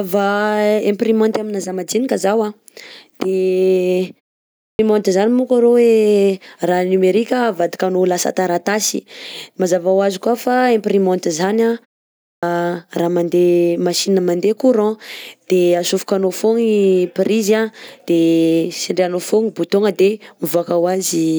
agnazava imprimante amina zamadinika zaho a de imprimante zany moko arao hoe raha numérique avadikanao ho lasa taratasy, mazava ho azy koà fa imprimante zany a raha mandeha machine mandeha courant, de atsofokanao fogna prise de tsindrianao fogna bouton de mivoaka ho azy